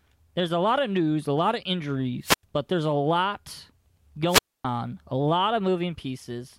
there's a lot of news, a lot of injuries, but there's a lot going on, a lot of moving pieces,